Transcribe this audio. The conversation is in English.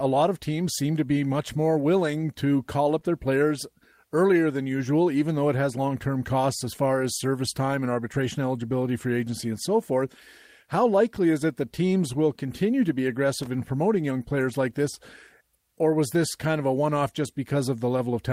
a lot of teams seem to be much more willing to call up their players earlier than usual, even though it has long term costs as far as service time and arbitration eligibility, free agency, and so forth. How likely is it that teams will continue to be aggressive in promoting young players like this or was this kind of a one-off just because of the level of